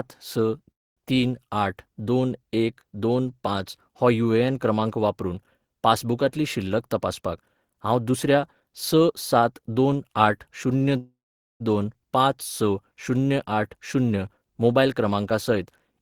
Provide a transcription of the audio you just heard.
स तीन आठ दोन एक दोन पांच हो युएएन क्रमांक वापरून, पासबुकांतली शिल्लक तपासपाक, हांव दुसऱ्या स सात दोन आठ शुन्य दोन पांच स शुन्य आठ शुन्य मोबायल क्रमांकासयत